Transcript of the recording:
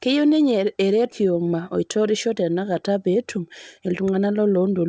Keyieu ninye eretoto olkioma oitorisho tenakatapee etum iltung'ana loloontoluo